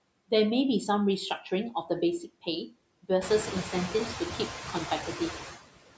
there may be some restructuring of the basic pay versus incentives to keep competitive